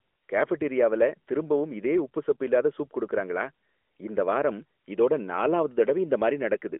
கேஃபடேரியாவில திரும்பவும் இதே உப்புச்சப்பு இல்லாத சூப் கொடுக்கிறாங்களா? இந்த வாரம், இதோட நாலாவது தடவை இந்த மாதிரி நடக்குது.